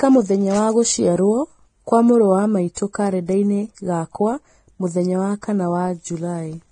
mũthenya wa gũciarwo kwa mũrũ wa maitũ karenda-inĩ gakwa mũthenya wa kana wa Julaĩ.